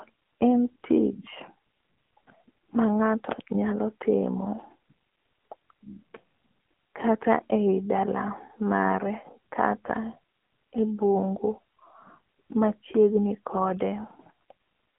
en tich ma ng'ato nyalo timo kata e i dala mare kata e bungu machiegni kode,